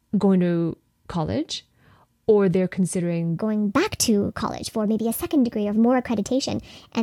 going to college or they're considering going back to college for maybe a second degree or more accreditation. And